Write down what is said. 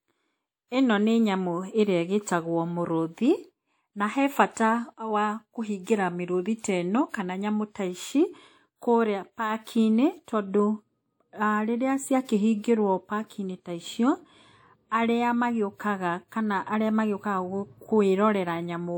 ĩno nĩ nyamũ ĩrĩa ĩgĩtagwo mũrũthi, na he bata kũhingĩra mĩrũthi ta ĩno kana nyamũ ta ici kũrĩa pakinĩ, tondũ rĩrĩa ciakĩhingĩrwo pakinĩ ta icio, aríĩ magĩũkaga kana arĩa magĩũkaga kwĩrorera nyamũ